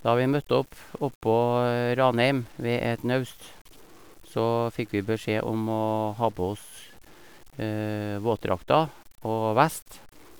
Da vi møtte opp oppå Ranheim ved et naust, så fikk vi beskjed om å ha på oss våtdrakter og vest,